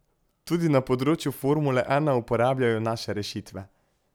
Tudi na področju formule ena uporabljajo naše rešitve.